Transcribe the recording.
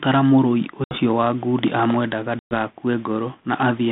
mũrũi ũcio wa ngundi amwendaga ndagakuee ngoro na athie